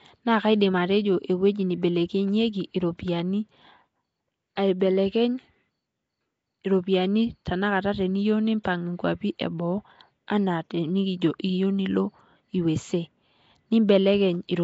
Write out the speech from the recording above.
naa kaidim atejo ewueji neibelekenyieki oropiyiani. Aibelekeny taa teniyieu nilo inkuapi eboo anaa teniyieu nilio USA. Nimbelekeny